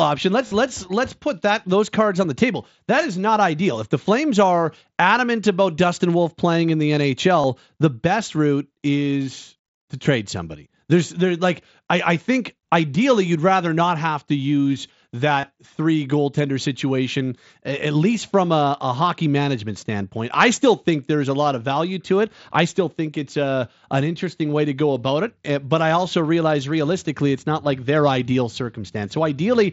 option. Let's let's let's put that those cards on the table. That is not ideal. If the Flames are adamant about Dustin Wolf playing in the NHL, the best route is to trade somebody. There's there like I, I think ideally you'd rather not have to use that three goaltender situation, at least from a, a, hockey management standpoint. I still think there's a lot of value to it. I still think it's a, uh, an interesting way to go about it. Eh, but I also realize realistically, it's not like their ideal circumstance. So ideally,